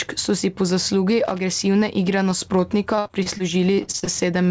so si po zaslugi agresivne igre nasprotnika prislužili s